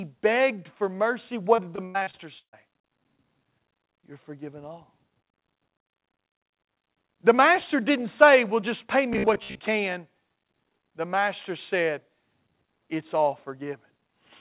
begged for mercy, what did the master say? You're forgiven all. The master didn't say, Well, just pay me what you can. The master said, It's all forgiven.